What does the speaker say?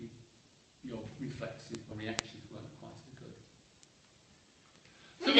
you, your reflexes were reactions weren't quite as good. So